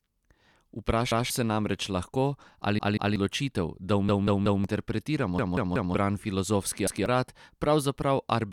Vprašamo se namreč lahko, ali ni odločitev, da umetnost interpretiramo skozi izbran filozofski aparat, pravzaprav